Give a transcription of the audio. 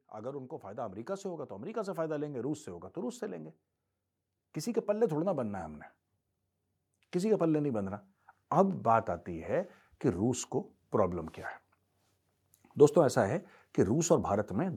अगर उनको फायदा अमेरिका से होगा तो अमेरिका से फायदा लेंगे रूस से होगा तो रूस से लेंगे किसी के पल्ले थोड़ा ना बनना है हमने किसी के पल्ले नहीं बनना अब बात आती है कि रूस को प्रॉब्लम क्या है दोस्तों ऐसा है कि रूस और भारत में